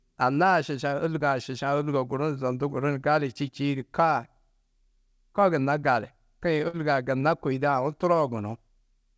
Anna-ã šiša ôlugo-ã šiša. Ôlugo guru ni zondu guru ni gali čî čîĩdi kaa. Ko gunna gali, ko-ĩ ôlugo-ã gunna kôida aũ turoo gunú.